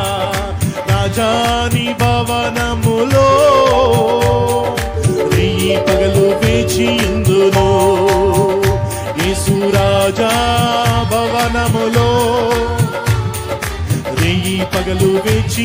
రాజాని భవనములో నిలిచిందును యేసురాజా భవనములో రేయి పగలు వేచి